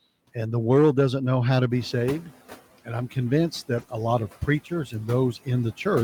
And the world doesn't know how to be saved. And I'm convinced that a lot of preachers and those in the church